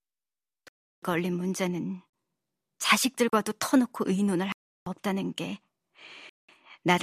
걸린 문제는 자식들과도 터놓고 의논을 없다는 게 나를